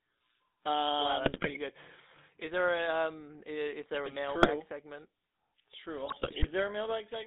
Um, wow, that's um, pretty good. Is there a um? Is, there a mailbag true. segment? It's true. Also, is there a mailbag